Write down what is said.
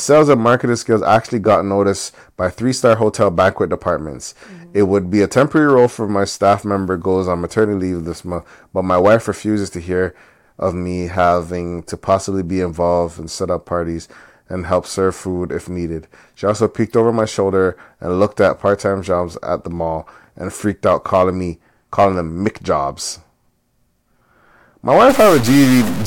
sales and marketing skills actually got noticed by three star hotel banquet departments. Mm-hmm. It would be a temporary role for my staff member goes on maternity leave this month, but my wife refuses to hear of me having to possibly be involved and set up parties and help serve food if needed. She also peeked over my shoulder and looked at part time jobs at the mall and freaked out calling me calling them Mick jobs. My wife has a GED,